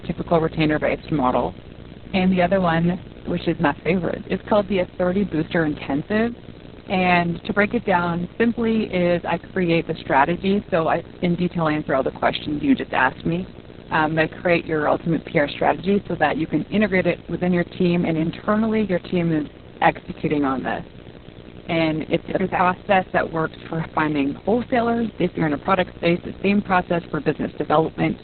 typical retainer based model, and the other one, which is my favorite, is called the Authority Booster Intensive. And to break it down simply is I create the strategy. So I in detail answer all the questions you just asked me um, create your ultimate PR strategy so that you can integrate it within your team and internally your team is executing on this. And it's a process that works for finding wholesalers. If you're in a product space, the same process for business development.